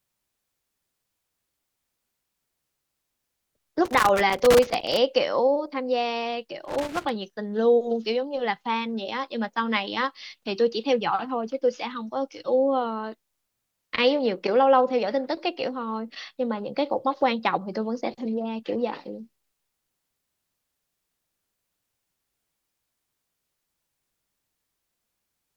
lúc đầu là tôi sẽ kiểu tham gia kiểu rất là nhiệt tình luôn, kiểu giống như là fan vậy á, nhưng mà sau này á thì tôi chỉ theo dõi thôi chứ tôi sẽ không có kiểu ờ, ấy nhiều kiểu lâu lâu theo dõi tin tức cái kiểu thôi, nhưng mà những cái cột mốc quan trọng thì tôi vẫn sẽ tham gia kiểu vậy.